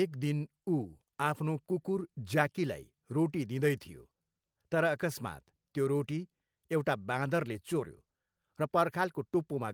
एक दिन ऊ आफ्नो कुकुर ज्याकीलाई रोटी दिदैथियो तर अकस्मात त्यो रोटी एउटा बाँदरले चोऱ्यो र पर्खालको टुप्पोमा